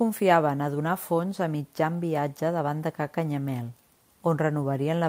confiaven a donar fons a mitjan viatge davant de ca Canyamel, on renovarien